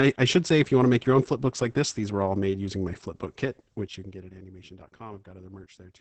I, I, should say, if you want to make your own flipbooks like this, these were all made using my flipbook kit, which you can get at andymation.com. I've got other merch there too,